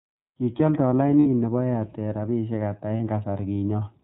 kikyolnda laini nepo airtel rabisiek ata kasarigonyen